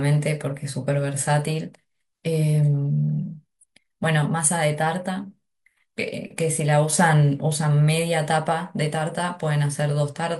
claramente, porque es súper versátil, eh, bueno, masa de tarta. Que, que si la usan, usan media tapa de tarta, pueden hacer dos tartas,